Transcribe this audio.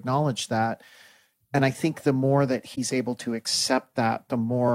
acknowledge that and i think the more that he's able to accept that the more